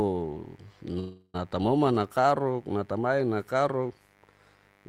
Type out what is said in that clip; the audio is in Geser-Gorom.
iboh natamoman nakaruk natamain nakaruk